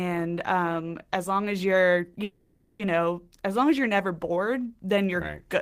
and um, as long as you're you know as long as you're never bored then you're right.